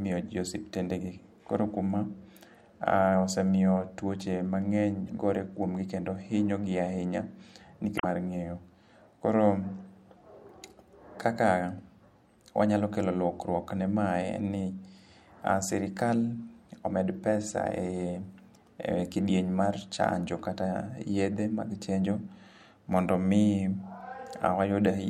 mimiyo ji e osiptende gi. Koro kuom ma, osemiyo tuoche mang'eny gore kuomgi kendo hinyogi ahinya nikech mar ng'eyo. Koro kaka wanyalo kelo lokruok ne ma en ni sirikal omed pesa e kidieny mar chnjo kata yedhe mag chenjo mondo mi wayude